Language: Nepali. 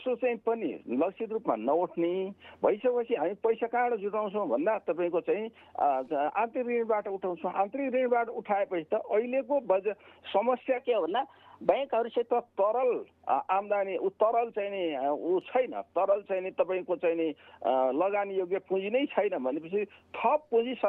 चाहिँ पनि लक्षित रूपमा नउठ्ने भइसकेपछि हामी पैसा कहाँबाट जुटाउँछौँ भन्दा तपाईँको चाहिँ आन्तरिक ऋणबाट उठाउँछौँ आन्तरिक ऋणबाट उठाएपछि त अहिलेको बज समस्या के हो भन्दा ब्याङ्कहरूसित तरल आम्दानी ऊ तरल चाहिँ नि ऊ छैन तरल चाहिँ नि तपाईँको चाहिँ नि लगानी योग्य पुँजी नै छैन भनेपछि थप पुँजी